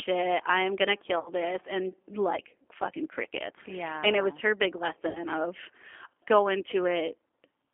shit i am gonna kill this and like fucking crickets yeah and it was her big lesson of go into it